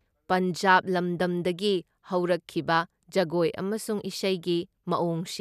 ꯄꯟꯖꯥꯕ ꯂꯝꯗꯝꯗꯒꯤ ꯍꯧꯔꯛꯈꯤꯕ ꯖꯒꯣꯏ ꯑꯃꯁꯨꯡ ꯏꯁꯩꯒꯤ ꯃꯑꯣꯡꯁꯤꯡꯅꯤ꯫